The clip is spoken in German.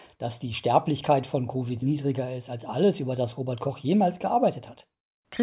dass die Sterblichkeit von Covid niedriger ist als alles, über das Robert Koch jemals gearbeitet hat.